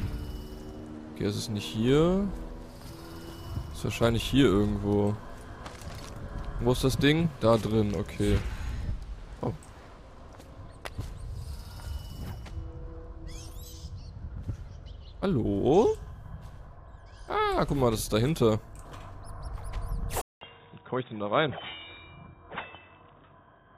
Okay, es ist nicht hier? Ist wahrscheinlich hier irgendwo. Wo ist das Ding? Da drin, okay. Oh. Hallo? Ah, guck mal, das ist dahinter. Wie komme ich denn da rein?